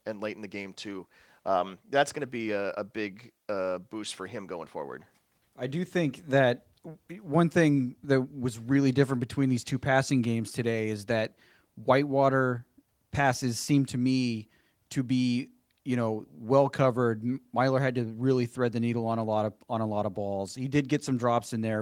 and late in the game too. Um, that's going to be a, a big uh, boost for him going forward. I do think that one thing that was really different between these two passing games today is that Whitewater passes seem to me to be you know well covered. Meylor had to really thread the needle on a lot of on a lot of balls. He did get some drops in there,